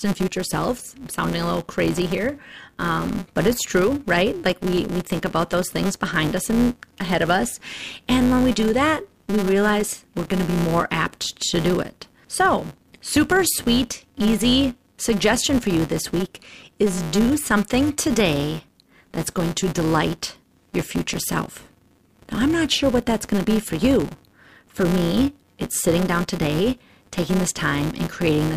and future selves I'm sounding a little crazy here um, but it's true right like we we think about those things behind us and ahead of us and when we do that we realize we're going to be more apt to do it so super sweet easy suggestion for you this week is do something today that's going to delight your future self now i'm not sure what that's going to be for you for me it's sitting down today taking this time and creating this